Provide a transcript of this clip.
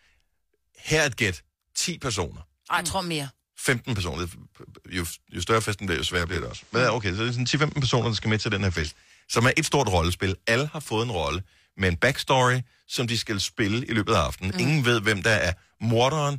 her er et gæt. 10 personer. Ej, jeg tror mere. 15 personer. Jo, jo større festen bliver, jo sværere bliver det også. Men okay, så det er sådan 10-15 personer, der skal med til den her fest, som er et stort rollespil. Alle har fået en rolle med en backstory, som de skal spille i løbet af aftenen. Mm. Ingen ved, hvem der er morderen,